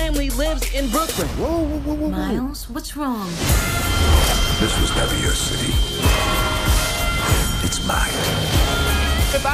family lives in Brooklyn. Whoa, whoa, whoa, whoa. Miles, what's wrong? This was never your city.